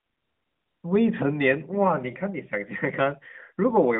未成年，哇！你看，你想想看，如果我有